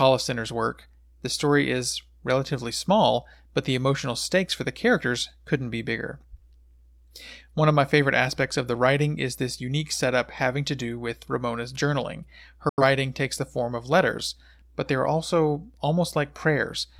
Holofcener's work, the story is relatively small, but the emotional stakes for the characters couldn't be bigger. One of my favorite aspects of the writing is this unique setup having to do with Ramona's journaling. Her writing takes the form of letters, but they're also almost like prayers,